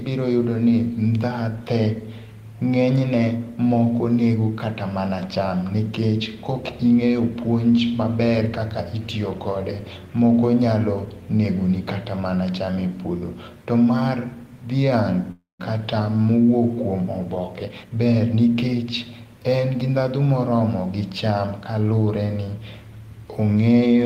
ibiro yudo ni ndhathe ng'enyne moko nego kata mana cham nikech kok ing'eyo puonj maber kaka itiyokode moko nyalo negini kata mana cham e puodho. To mar dhiang' kata mowuok kuom oboke ber nikech en gi ndhadhu moromo gi cham kalure ni ong'eyo